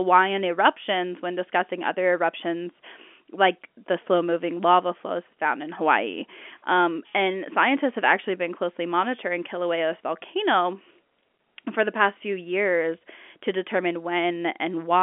Hawaiian eruptions when discussing other eruptions like the slow moving lava flows found in Hawaii. Um, and scientists have actually been closely monitoring Kilauea's volcano for the past few years to determine when and